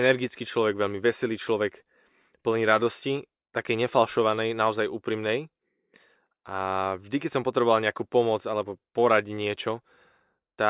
energický človek, veľmi veselý človek, plný radosti, takej nefalšovanej, naozaj úprimnej. A vždy, keď som potreboval nejakú pomoc alebo poradi niečo,